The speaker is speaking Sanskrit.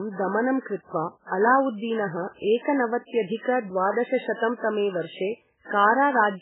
दमनं कृत्वा अलाउद्दीनः एकनवत्यधिक द्वादशशतं तमे वर्षे कारा